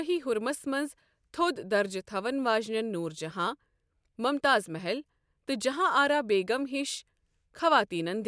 شٲہی حرمس منز تھود درجہٕ تھون واجِنین نوٗر جہاں ، ممتاز محل تہٕ جہاں آرا بیگم یِشن خواطینن